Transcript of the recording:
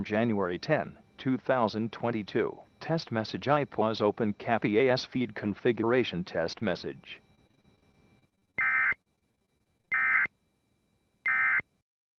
January 10, 2022. Test message IPAWS open CAP EAS feed configuration test message.